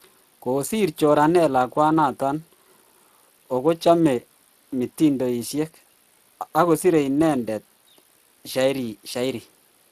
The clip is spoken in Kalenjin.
Kosir choranet ko lakwanoton ko chome mitiindoishek, akosire inendet shairishek.